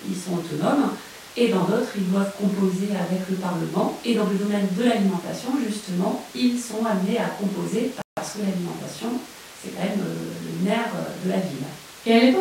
ils sont autonomes, et dans d'autres, ils doivent composer avec le Parlement. Et dans le domaine de l'alimentation, justement, ils sont amenés à composer parce que l'alimentation, c'est quand même euh, le nerf de la ville. Et à l'époque